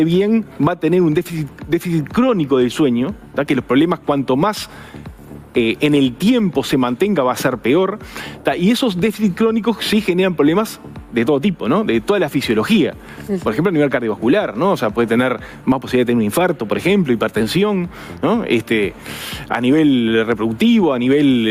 bien, va a tener un déficit, crónico del sueño, que los problemas cuanto más eh, en el tiempo se mantenga va a ser peor, y esos déficits crónicos sí generan problemas de todo tipo, ¿no? de toda la fisiología. Por ejemplo, a nivel cardiovascular, ¿no? O sea, puede tener más posibilidad de tener un infarto, por ejemplo, hipertensión, ¿no? Este, a nivel reproductivo, a nivel